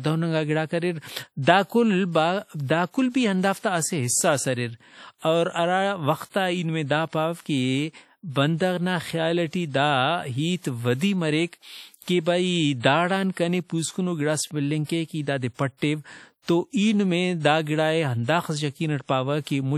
دہننگا گڑاک اریر دا کل بھا دا کل بھی ہندافتا اسہ حصہ ئس اریر۔ اور ہرا وختا ای نمے دا پاو کہ بندغ نا خیال ٹی دا ہیت ودی مریک کہ بھئی داڑان کنے پوسکنو گڑاس ملنگ کیک ای دادے پٹیو تو ای نمے دا گڑائے ہنداخس یقینٹ پاوہ کہ